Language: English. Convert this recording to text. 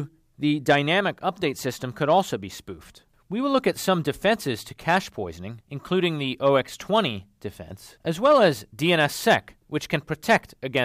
the dynamic update system could also be spoofed. We will look at some defenses to cache poisoning, including the 0x20 defense, as well as DNSSEC, which can protect